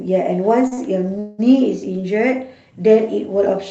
ya and once your knee is injured then it will